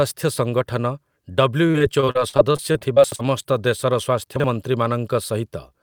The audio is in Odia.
ସ୍ଵାସ୍ଥ୍ୟ ସଂଗଠନ, 'ଡବ୍ଲ୍ୟୁ.ଏଚ୍. ଓ',ର ସଦସ୍ୟ ଥିବା ସମସ୍ତ ଦେଶର ସ୍ଵାସ୍ଥ୍ୟମନ୍ତ୍ରୀମାନଙ୍କ ସହିତ